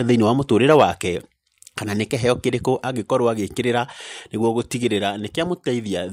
thĩinĩ wa mũtũrĩre wake, kana nĩ kĩheyo kĩrĩkũ kĩngĩ angĩkorwo agĩgĩkĩrĩra nĩguo gũtigĩrĩra nĩkĩamũteithia